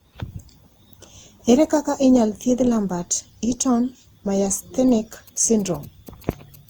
Ere kaka inyalo thiedh Lambert Eaton myasthenic syndrome?